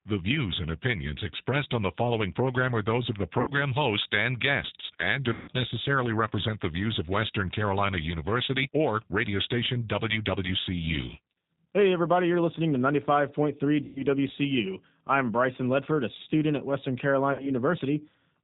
The views and opinions expressed on the following program are those of the program host and guests and do not necessarily represent the views of Western Carolina University or radio station WWCU. Hey, everybody, you're listening to 95.3 WWCU. I'm Bryson Ledford, a student at Western Carolina University.